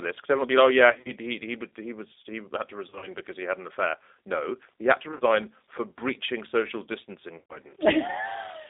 this, because everyone will be, like, oh yeah, he he he would he was he had to resign because he had an affair. No, he had to resign for breaching social distancing guidance,